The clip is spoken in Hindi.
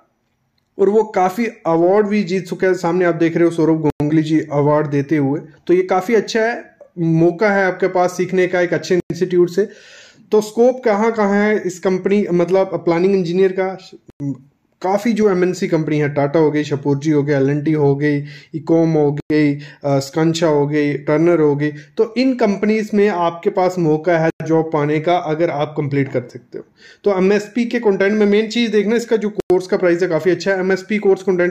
और वो काफ़ी अवार्ड भी जीत चुके हैं सामने आप देख रहे हो सौरभ गोंगली जी अवार्ड देते हुए तो ये काफ़ी अच्छा है मौका है आपके पास सीखने का एक अच्छे इंस्टीट्यूट से तो स्कोप कहाँ कहाँ है इस कंपनी मतलब प्लानिंग इंजीनियर का काफ़ी जो एम कंपनी है टाटा हो गई जी हो गई एल हो गई इकोम हो गई स्कंशा हो गई टर्नर हो गई तो इन कंपनीज़ में आपके पास मौका है जॉब पाने का अगर आप कंप्लीट कर सकते हो तो एम के कंटेंट में मेन चीज़ देखना इसका जो कोर्स का प्राइस है काफ़ी अच्छा है एम कोर्स कंटेंट